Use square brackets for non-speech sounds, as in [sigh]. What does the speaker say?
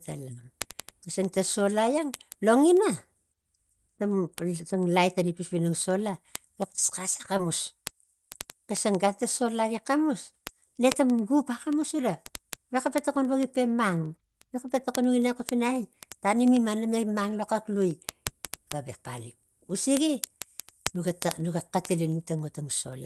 tang lam xisang ta sola iang lo ngina [unintelligible] ga xasxas axamus xisang gan ta sola gi xamus ne ta gup axamus ura vaxape tokon gi pe mang vaxape tokon vo ina xus pana ai tanim gima gima mang lo xak lui gavex paliu usigi nuga xatil ina tang otang sola